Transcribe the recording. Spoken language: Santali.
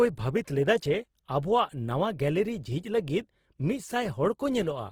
ᱵᱷᱟᱹᱵᱤᱛ ᱞᱮᱫᱟ ᱡᱮ ᱟᱵᱚᱣᱟᱜ ᱱᱟᱶᱟ ᱜᱮᱞᱟᱨᱤ ᱡᱷᱤᱡ ᱞᱟᱹᱜᱤᱫ ᱑᱐᱐ ᱦᱚᱲ ᱠᱚ ᱧᱮᱞᱚᱜᱚᱜᱼᱟ